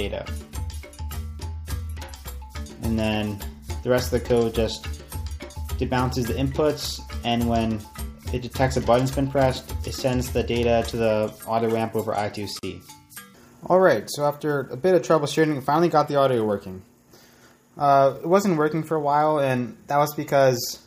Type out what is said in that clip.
data. And then the rest of the code just debounces the inputs and when it detects a button's been pressed, it sends the data to the audio amp over I2C. Alright, so after a bit of troubleshooting, I finally got the audio working. Uh, it wasn't working for a while, and that was because